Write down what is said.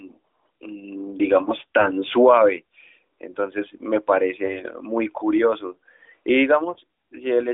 mm, digamos, tan suave? Entonces me parece muy curioso. Y digamos, si el